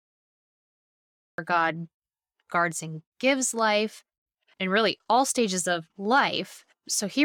where God guards and gives life, and really all stages of life. So he